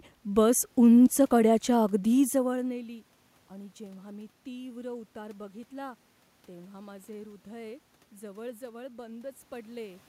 बस उंच कड्याच्या अगदी जवळ नेली आणि जेव्हा मी तीव्र उतार बघितला तेव्हा माझे हृदय जवळजवळ बंदच पडले.